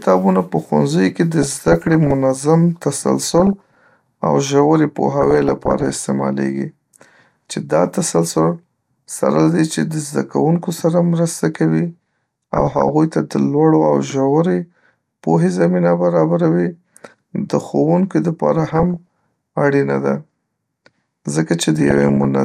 کتابونه په ښوونځیو کې د زده کړي منظمه تسلسل او ژوري پوهاوی لپاره استعمالیږي چې دا تسلسل سره لدې چې د زده کونکي سره مرسته کوي او هغوی ته د لوړو او ژورې پوهي زمینه برابرو د ښونکو د پاره هم اړینه ده ځکه چې د یوې